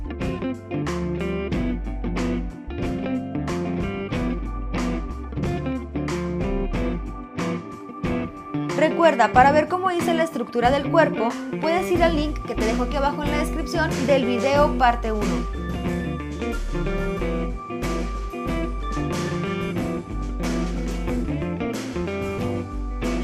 Recuerda, para ver cómo hice la estructura del cuerpo, puedes ir al link que te dejo aquí abajo en la descripción del video parte 1.